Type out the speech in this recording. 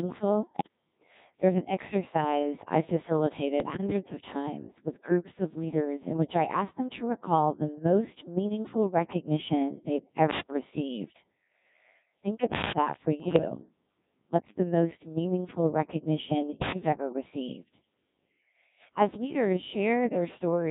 meaningful? There's an exercise I facilitated hundreds of times with groups of leaders in which I ask them to recall the most meaningful recognition they've ever received. Think about that for you. What's the most meaningful recognition you've ever received? As leaders share their stories